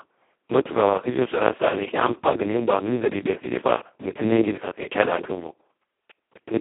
ma tuaara həʒhi swara so nal hya inpa hənə mbwa məvəi ndʒabiɓai həʒhi fa hətənə ngi nə hchə hya ɗəghatəghə vəghu